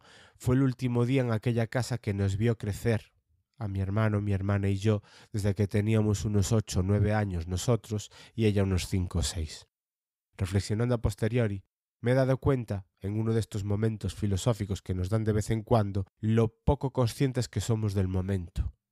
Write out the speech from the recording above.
fue el último día en aquella casa que nos vio crecer a mi hermano, mi hermana y yo, desde que teníamos unos ocho o nueve años nosotros y ella unos cinco o seis. Reflexionando a posteriori, me he dado cuenta, en uno de estos momentos filosóficos que nos dan de vez en cuando, lo poco conscientes que somos del momento